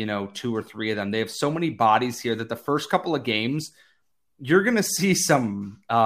know, two or three of them. They have so many bodies here that the first couple of games, you're going to see some